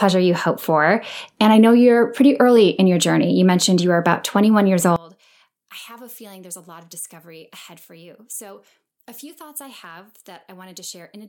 pleasure you hope for. And I know you're pretty early in your journey. You mentioned you are about 21 years old. I have a feeling there's a lot of discovery ahead for you. So, a few thoughts I have that I wanted to share in